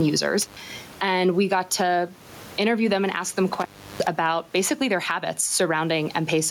users, and we got to interview them and ask them about basically their habits surrounding M Pesa,